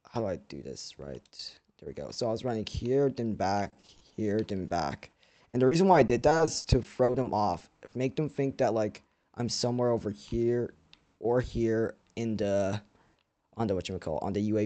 How do I do this? Right. There we go. So I was running here, then back, here, then back. And the reason why I did that is to throw them off. Make them think that, like, I'm somewhere over here or here in the... On the, whatchamacallit, on the